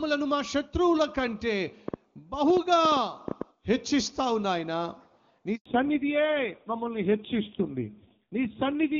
మమ్మలను మా శత్రువుల కంటే బహుగా హెచ్చిస్తావు నాయన నీ సన్నిధియే మమ్మల్ని హెచ్చిస్తుంది నీ సన్నిధియే